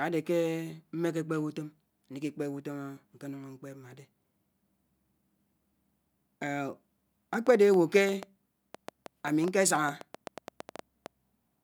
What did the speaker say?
ade ke mme kpeh utom, anhke kpeh utom ake nungo rupeb mmode ahpede awo ami ñkesañga